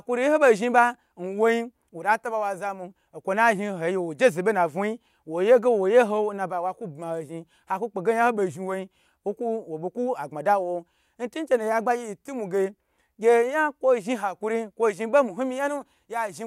hakuri hobe zhni ba nwon wo la taba wa zamu kwo ku bma ho zhni haku pke ge oya n ho bo zhi wa yin wobo ku agbada won tunche oya gbagyi gye yan kwo zhni hokuri yin kwo zhni bo miyimi yan nu ya zhi